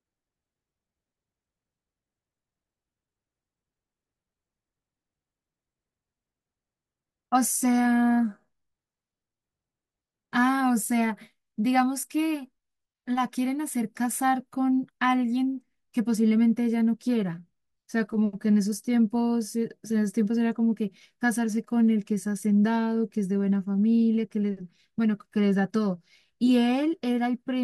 O sea. Ah, o sea, digamos que la quieren hacer casar con alguien que posiblemente ella no quiera. O sea, como que en esos tiempos, eh, o sea, en esos tiempos era como que casarse con el que es hacendado, que es de buena familia, que les, bueno, que les da todo. Y él era el